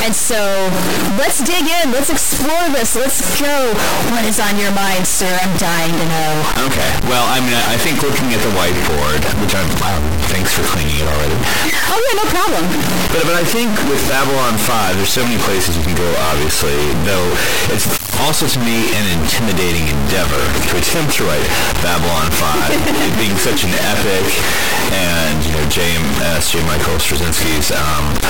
And so let's dig in, let's explore this, let's go. What is on your mind, sir? I'm dying to know. Okay. Well, I mean, I, I think looking at the whiteboard, which I'm, wow, yeah, thanks for cleaning it already. Oh, yeah, no problem. But, but I think with Babylon 5, there's so many places you can go, obviously, though it's also to me an intimidating endeavor to attempt to write Babylon 5, it being such an epic and, you know, JMS, J. Michael Straczynski's um,